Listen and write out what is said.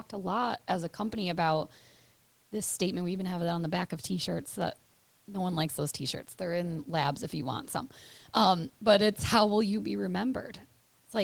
a lot as a company about this statement. We even have that on the back of t shirts that no one likes those t shirts. They're in labs if you want some. Um, but it's how will you be remembered? It's